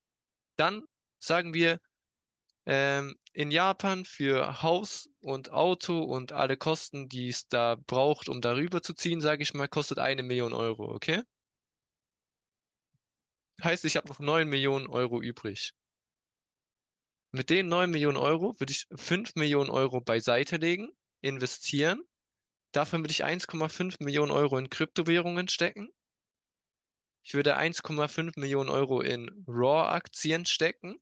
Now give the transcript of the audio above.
Dann sagen wir, ähm, in Japan für Haus und Auto und alle Kosten, die es da braucht, um darüber zu ziehen, sage ich mal, kostet eine Million Euro, okay? Heißt, ich habe noch 9 Millionen Euro übrig. Mit den 9 Millionen Euro würde ich 5 Millionen Euro beiseite legen, investieren. Davon würde ich 1,5 Millionen Euro in Kryptowährungen stecken. Ich würde 1,5 Millionen Euro in Raw-Aktien stecken,